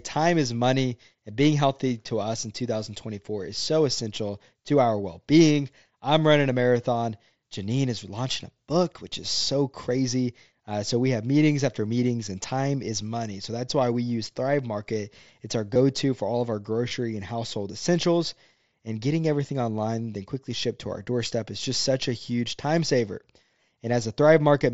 time is money and being healthy to us in 2024 is so essential to our well being. I'm running a marathon. Jeanine is launching a book, which is so crazy. Uh, so we have meetings after meetings, and time is money. So that's why we use Thrive Market. It's our go to for all of our grocery and household essentials. And getting everything online, then quickly shipped to our doorstep, is just such a huge time saver. And as a Thrive Market